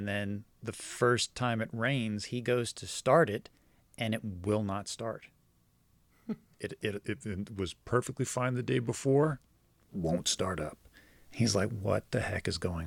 then the first time it rains, he goes to start it and it will not start. it, it, it, it was perfectly fine the day before, won't start up. He's like, What the heck is going